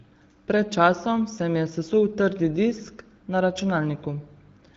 Pred časom se mi je sesul trdi disk na računalniku.